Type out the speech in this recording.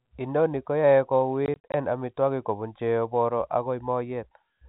Inoni koyae ko uwiit en amitwogik kobun cheeboro agoy mooyet.